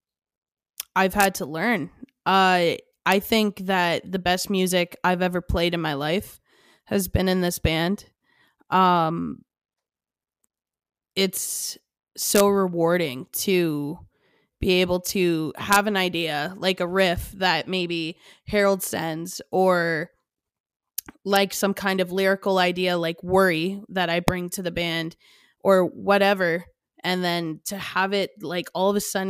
I've had to learn uh I think that the best music I've ever played in my life has been in this band um it's so rewarding to be able to have an idea like a riff that maybe Harold sends or like some kind of lyrical idea like worry that I bring to the band or whatever and then to have it like all of a sudden